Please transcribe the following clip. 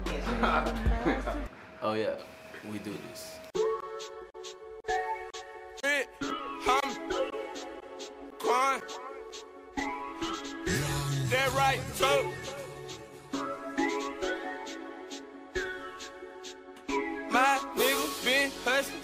oh yeah, we do this. That right, so my niggas been hustling,